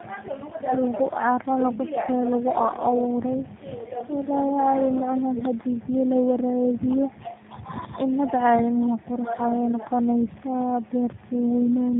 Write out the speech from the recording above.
caro lagu shubay, lagu a abuuray walaahi caadi maaha hadii biyo lawarabiyo inaba caadi maaha qurux ayeey noqoneysa beerta weey